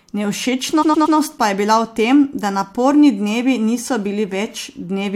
Nevšečnost pa je bila v tem, da naporni dnevi niso bili več dnevi